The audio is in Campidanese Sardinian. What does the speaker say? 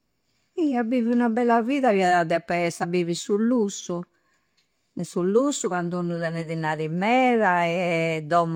Ih! A bivi ua bella vida iada deppe esse bivi su lussu. De su lussu candu unu tenne dinari meda e dommo